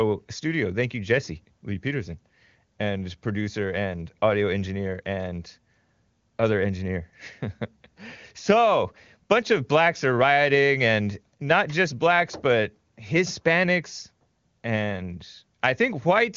Show studio. Thank you, Jesse Lee Peterson, and producer and audio engineer and other engineer. so, bunch of blacks are rioting, and not just blacks, but Hispanics and I think whites